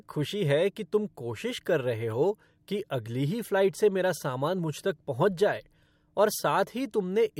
खुशी है कि तुम कोशिश कर रहे हो कि अगली ही फ़्लाइट से मेरा सामान मुझ तक पहुंच जाए और साथ ही तुमने